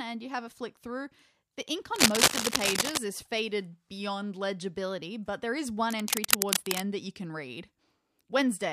and you have a flick through. The ink on most of the pages is faded beyond legibility, but there is one entry towards the end that you can read. Wednesday,